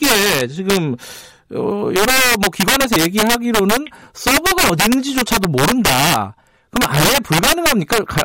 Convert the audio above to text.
이게 지금 어, 여러 뭐 기관에서 얘기하기로는 서버가 어디 있는지조차도 모른다. 그럼 아예 불가능합니까?